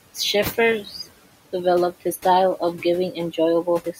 Schifter developed his style of giving enjoyable